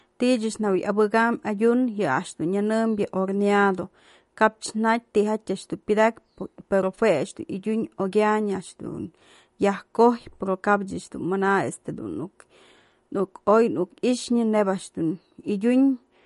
Ti'i ëch najue abëka'am adyun yë a'ax dun nyënëmbyë horneado kap jatyë tijatyë a'ax dun pyadakpyë pero jue a'ax dun yadyun okyanyë a'ax jedun yaj kojyë pero kap ëch dun mana este nuk oy nuk i'ixnyëneyb a'ax dun yadyun